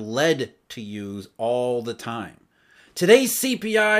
led to use all the time. Today's CPI